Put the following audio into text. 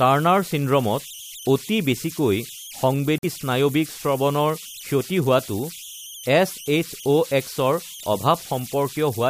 turner ছিণ্ড্ৰ'মত অতি বেছিকৈ সংবেদী-স্নায়ৱিক শ্ৰৱণৰ ক্ষতি হোৱাটো এচ.এইচ.অ'.এক্সৰ অভাৱ সম্পৰ্কীয় হোৱা